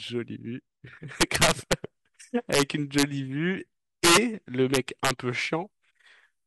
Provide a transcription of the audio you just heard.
jolie vue, grave, avec une jolie vue et le mec un peu chiant,